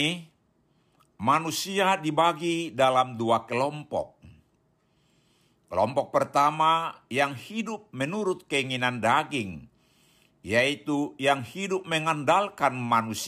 ini, manusia dibagi dalam dua kelompok Kelompok pertama yang hidup menurut keinginan daging, yaitu yang hidup mengandalkan manusia.